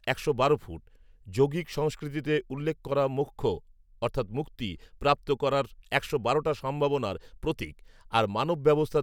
একশো বারো ফুট, যোগীক সংস্কৃতিতে উল্লেখ করা মোক্ষ অর্থাৎ মুক্তি প্ৰাপ্ত করার একশো বারোটা সম্ভাবনার প্ৰতীক, আর মানব ব্যবস্থাতে